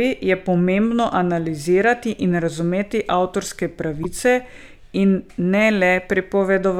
je pomembno analizirati in razumeti avtorske pravice in ne le prepovedovati.